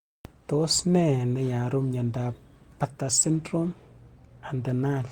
Tos ne neiaru miondop Bartter Syndrom antenal